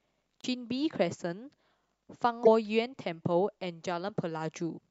Chin Bee Crescent Fang Huo Yuan Temple and Jalan Pelajau